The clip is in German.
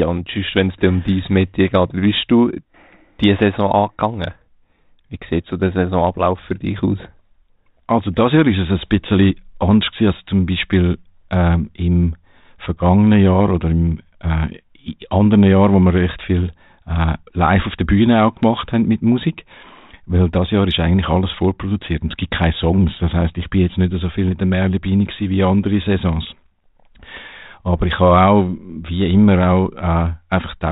Ja, und sonst, wenn es dir um dein Metier geht, wie bist du diese Saison angegangen? Wie sieht so der Saisonablauf für dich aus? Also das Jahr war es ein bisschen anders als zum Beispiel ähm, im vergangenen Jahr oder im äh, anderen Jahr, wo wir recht viel äh, live auf der Bühne auch gemacht haben mit Musik. Weil das Jahr ist eigentlich alles vorproduziert und es gibt keine Songs. Das heißt, ich bin jetzt nicht so viel in der Merlebeine wie andere Saisons. Aber ich habe auch, wie immer, auch, äh, einfach